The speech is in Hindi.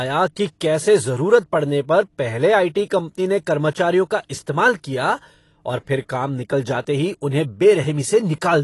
आया कि कैसे जरूरत पड़ने पर पहले आई.टी. कंपनी ने कर्मचारियों का इस्तेमाल किया और फिर काम निकल जाते ही उन्हें बेरहमी से निकाल